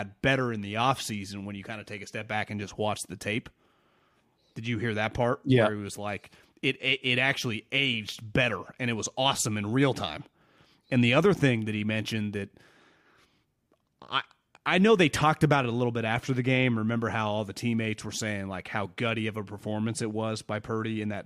got better in the offseason when you kind of take a step back and just watch the tape. Did you hear that part? Yeah. Where he was like, it, it, it actually aged better and it was awesome in real time. And the other thing that he mentioned that I, I know they talked about it a little bit after the game. Remember how all the teammates were saying like how gutty of a performance it was by Purdy in that